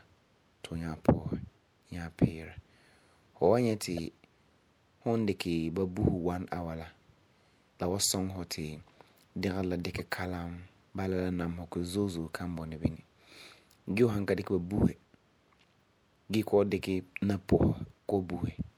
nyɛ ti hu dikɛ ba buhe 1 hour la, la wan suŋa fɔ ti dɛgerɔ la dikɛ kalam. bala la namesegɔ zo'e zo'e kan bɔna bini. Hu wan nyɛ